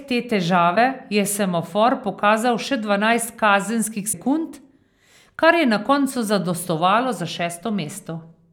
te težave je semafor pokazal še dvanajst kazenskih sekund, kar je na koncu zadostovalo za šesto mesto.